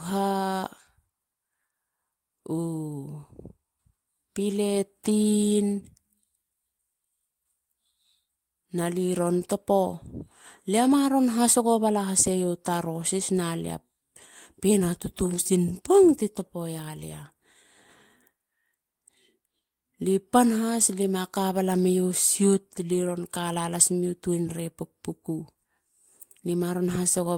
ha. u pile tin na li ron topo. lia maron hasogo bala haseio tarosis na lia a pien a totosin bong ti topoialia. Ali pan has. limaka bala meio siot. liron kaka las meiiu tuenrei pukpuku. Limaron hasogo